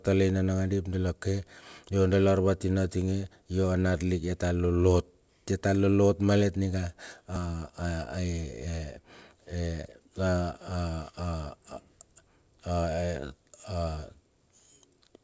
bartalaina nanga di, ap dala ke yo dala arvatina atinge yo a nat lik iata lolo ot, ya ta lolo of malet ninga